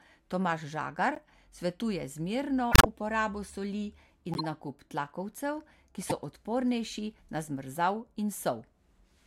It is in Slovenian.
Tomaž Žagar, svetuje zmerno uporabo soli in nakup tlakovcev, ki so odpornejši na zmrzal in sol.